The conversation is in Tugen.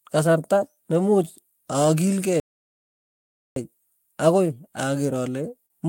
kasarta nemuch akilkei akoi akeer ale